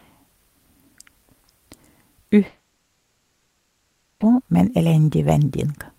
men elendig vending.